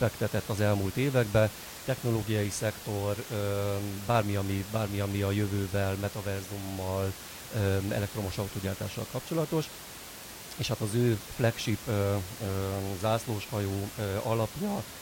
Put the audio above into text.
fektetett az elmúlt évekbe, technológiai szektor, bármi, ami, bármi, ami a jövővel, metaverzummal, elektromos autógyártással kapcsolatos, és hát az ő flagship ö, ö, zászlóshajó ö, alapja